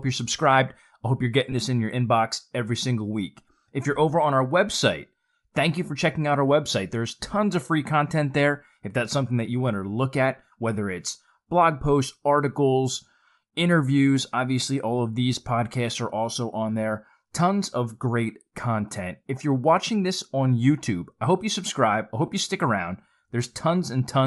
you're subscribed. I hope you're getting this in your inbox every single week. If you're over on our website, thank you for checking out our website. There's tons of free content there. If that's something that you want to look at, whether it's blog posts, articles, interviews, obviously all of these podcasts are also on there tons of great content. If you're watching this on YouTube, I hope you subscribe. I hope you stick around. There's tons and tons